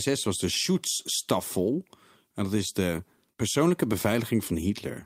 SS was de Schutzstaffel. En dat is de persoonlijke beveiliging van Hitler.